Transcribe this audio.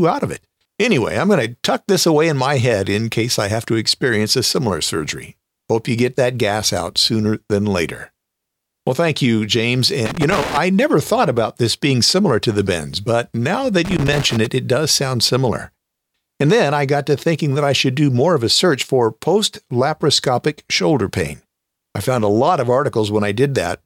out of it. Anyway, I'm going to tuck this away in my head in case I have to experience a similar surgery. Hope you get that gas out sooner than later. Well, thank you, James. And you know, I never thought about this being similar to the bends, but now that you mention it, it does sound similar. And then I got to thinking that I should do more of a search for post laparoscopic shoulder pain. I found a lot of articles when I did that,